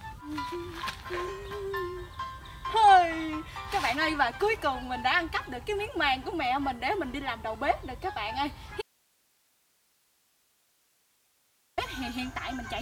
các bạn ơi và cuối cùng mình đã ăn cắp được cái miếng màng của mẹ mình để mình đi làm đầu bếp được các bạn ơi bếp thì hiện tại mình chạy